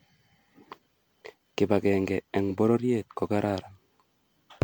Kibagenge eng' pororiet kokararan